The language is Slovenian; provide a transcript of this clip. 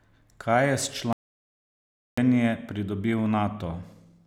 Kaj je s Slovenije pridobil Nato?